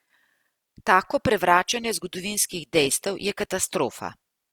Tako prevračanje zgodovinskih dejstev je katastrofa.